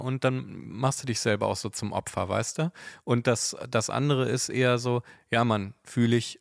und dann machst du dich selber auch so zum Opfer, weißt du? Und das, das andere ist eher so, ja, man, fühle ich,